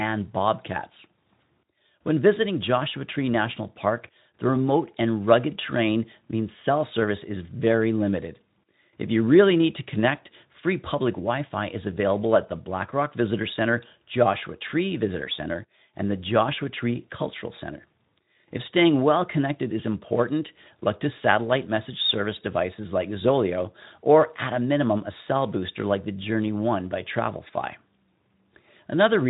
and bobcats. When visiting Joshua Tree National Park, the remote and rugged terrain means cell service is very limited. If you really need to connect, free public Wi Fi is available at the Black Rock Visitor Center, Joshua Tree Visitor Center, and the Joshua Tree Cultural Center. If staying well connected is important, look to satellite message service devices like ZOLEO, or at a minimum, a cell booster like the Journey 1 by TravlFi. Another